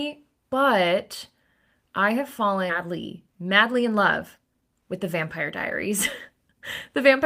me, but I have fallen madly, madly in love with the Vampire Diaries. the Vampire